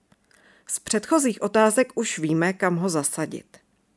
Z předchozích otázek už víme, kam ho zasadit.